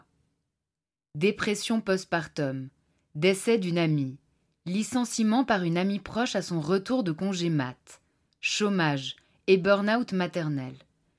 Dépression postpartum, décès d'une amie, licenciement par une amie proche à son retour de congé mat, chômage, et burn-out maternel.